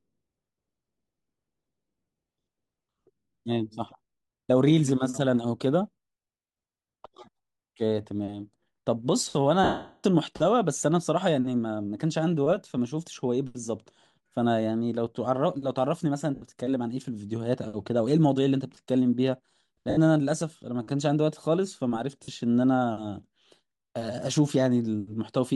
تمام صح لو ريلز مثلا او كده اوكي تمام طب بص هو انا المحتوى بس انا بصراحه يعني ما ما كانش عندي وقت فما شفتش هو ايه بالظبط فانا يعني لو تعرف لو تعرفني مثلا انت بتتكلم عن ايه في الفيديوهات او كده او ايه المواضيع اللي انت بتتكلم بيها لان انا للاسف انا ما كانش عندي وقت خالص فما عرفتش ان انا آه، اشوف يعني المحتوى فيه